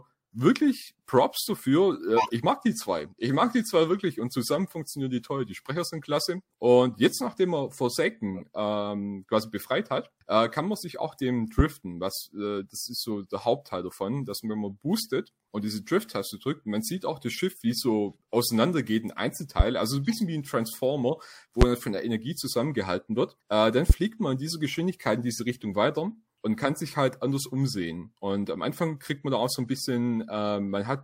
wirklich Props dafür. Äh, ich mag die zwei. Ich mag die zwei wirklich und zusammen funktionieren die toll. Die Sprecher sind klasse. Und jetzt, nachdem er Forsaken ähm, quasi befreit hat, äh, kann man sich auch dem driften. Was, äh, das ist so der Hauptteil davon, dass man, wenn man boostet und diese Drift-Taste drückt, man sieht auch das Schiff, wie so auseinandergeht in Einzelteile. Also ein bisschen wie ein Transformer, wo er von der Energie zusammengehalten wird. Äh, dann fliegt man in dieser Geschwindigkeit in diese Richtung weiter und kann sich halt anders umsehen. Und am Anfang kriegt man da auch so ein bisschen, äh, man hat